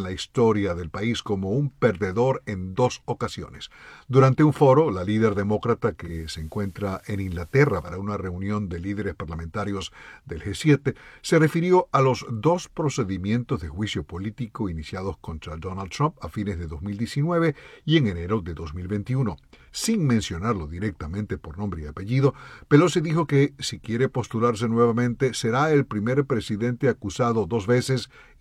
la historia del país como un perdedor en dos ocasiones. Durante un foro, la líder demócrata que se encuentra en Inglaterra para una reunión de líderes parlamentarios del G7 se refirió a los dos procedimientos de juicio político iniciados contra Donald Trump a fines de 2019 y en enero de 2021. Sin mencionarlo directamente por nombre y apellido, Pelosi dijo que si quiere postularse nuevamente será el primer presidente acusado dos veces